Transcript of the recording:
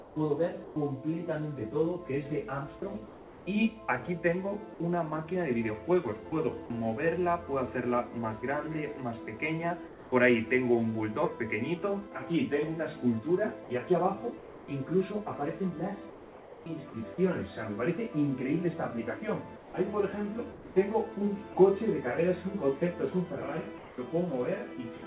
Puedo ver completamente todo que es de Armstrong y aquí tengo una máquina de videojuegos. Puedo moverla, puedo hacerla más grande, más pequeña. Por ahí tengo un bulldog pequeñito. Aquí tengo una escultura y aquí abajo incluso aparecen las inscripciones. O sea, me parece increíble esta aplicación. Ahí, por ejemplo, tengo un coche de carreras, un concepto, es un Ferrari, lo puedo mover y fijaos,